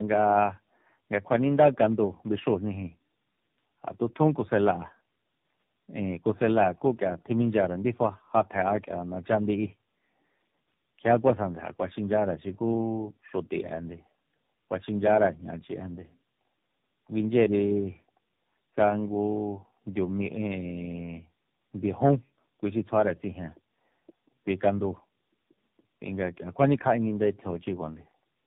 nga- nga kjuanindá kandúu bixúujniji ja tjutjún kuselá'e ijin kuseláa tjiminchyare ndifa ja tjen'a k'ia nachandi'i kjiakuasande ja kjua xinchyare xuku xuti'ende kuaxinchyare jñachi'énde kuinchyeri tsa ngu ndiumi ijin ndiajún kui xi tjuare sijen kui kandúu kui nga k'ia kuanikja'engindae tjiochi kuajande